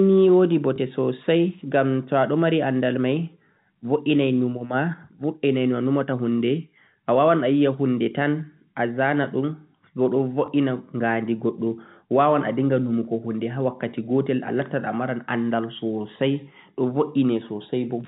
nee wodi bote sosai, ngam toàɗon mari andal mai vuenai numo ma, awawan a yiya hunde tan sai azanaɗun boo ɗon vuena, wawan a numa hunde tan